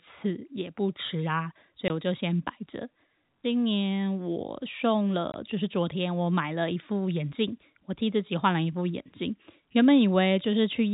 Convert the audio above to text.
刺也不迟啊。所以我就先摆着。今年我送了，就是昨天我买了一副眼镜，我替自己换了一副眼镜。原本以为就是去